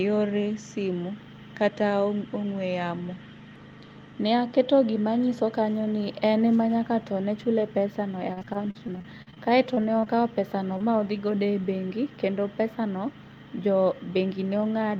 yor simu kata ong'ue yamo. Ne aketo gimanyisokano ni ene ma nyaka to nechule pesano e akaontno aetonokao pesano maodhigodo e bengi kendo pesano jo bengi nong'ado